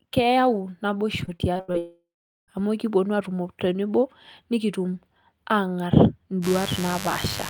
keyau naboish tiatua ama ikipuonu atumo tenebo nikitum ang'ar duat napaasha